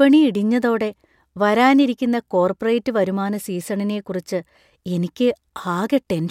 വിപണി ഇടിഞ്ഞതോടെ വരാനിരിക്കുന്ന കോർപ്പറേറ്റ് വരുമാന സീസണിനെക്കുറിച്ച് എനിക്ക് ആകെ ടെൻഷൻ